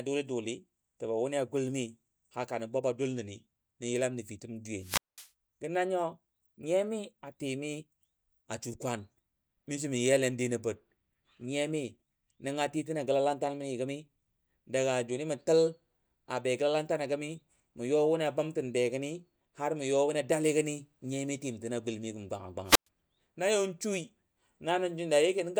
dʊli duli jəbo wuni a gʊlmi haka nə fəga dul nəno nə yilam nəfitəm dwiyeni. Gə nanyo nyiyami a ti mia su kwan mishi nə iya le n di nəpəd nənga tino a gəla lantal mi gəmi daga juni mə təl a be gəla lantal mi gəmi, mə yɔ wuni a bəmtəni har mə yɔ dali gəni nyiya mi tim a gulmi gəm.